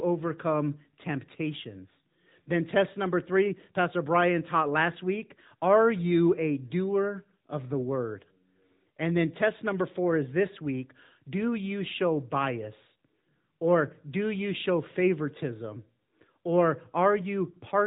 overcome temptations. Then, test number three, Pastor Brian taught last week are you a doer of the word? And then, test number four is this week do you show bias or do you show favoritism or are you